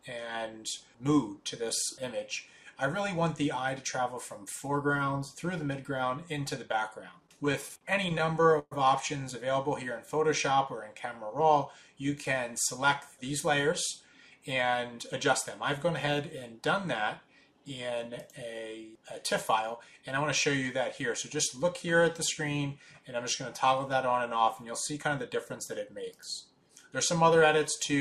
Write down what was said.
and mood to this image. I really want the eye to travel from foreground through the midground into the background. With any number of options available here in Photoshop or in Camera Raw, you can select these layers and adjust them. I've gone ahead and done that in a, a, TIFF file and I want to show you that here. So just look here at the screen and I'm just going to toggle that on and off and you'll see kind of the difference that it makes. There's some other edits too,